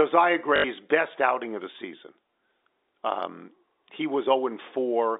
Josiah Gray's best outing of the season. Um, he was 0 4.